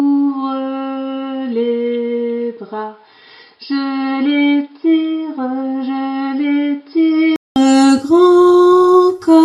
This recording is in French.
les bras, je les tire.